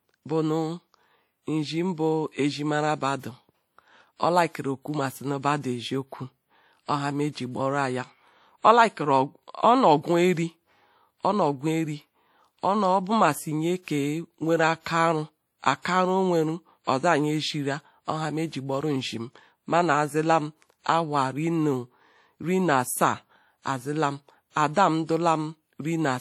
bunu nzu bu ezimona budu orlikiri ekwumusnu budu eziokwu orliki ogwu oma-agwu emi onabamasina nyewere akah aru oweru oza nyeziria ohah mere meh ji gboro nzim munam zilam Ahua iri ni asah adam dulam iri-na-sah